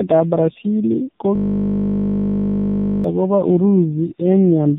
ab brazil akobo urusi eng mnyendo